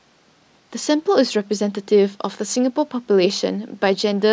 the sample is representative of the Singapore population by gender